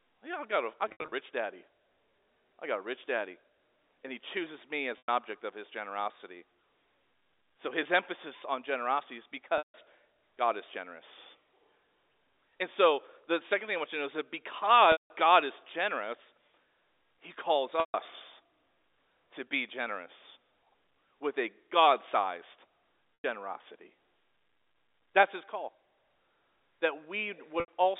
Yeah, I got a, I got a rich daddy. I got a rich daddy. And he chooses me as object of his generosity. So his emphasis on generosity is because God is generous. And so the second thing I want you to know is that because God is generous, he calls us to be generous with a God sized generosity. That's his call. That we would